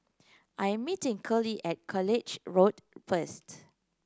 I am meeting Curley at College Road first